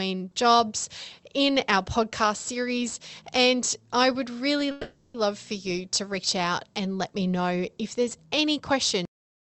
between jobs in our podcast series. And I would really love for you to reach out and let me know if there's any questions